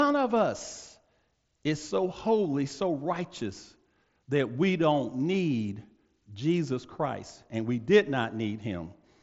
of us is so holy, so righteous that we don't need Jesus Christ, and we did not need him